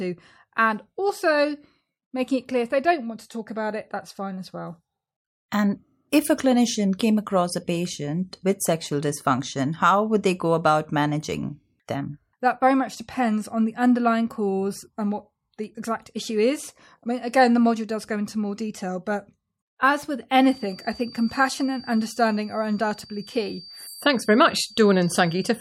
to, and also making it clear if they don't want to talk about it, that's fine as well. And if a clinician came across a patient with sexual dysfunction, how would they go about managing them? that very much depends on the underlying cause and what the exact issue is. I mean, again, the module does go into more detail, but as with anything, I think compassion and understanding are undoubtedly key. Thanks very much, Dawn and Sangeeta,